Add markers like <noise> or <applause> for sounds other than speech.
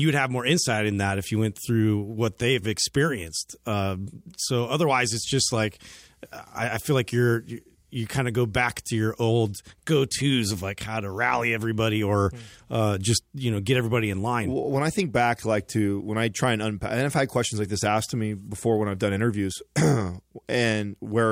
you would have more insight in that if you went through what they've experienced. Uh, so otherwise, it's just like I, I feel like you're, you're you kind of go back to your old go tos of like how to rally everybody or hmm. uh, just you know get everybody in line. When I think back, like to when I try and unpack, and I've had questions like this asked to me before when I've done interviews, <clears throat> and where